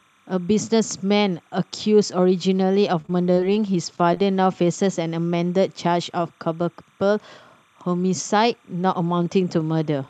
a businessman accused originally of murdering his father now faces an amended charge of homicide not amounting to murder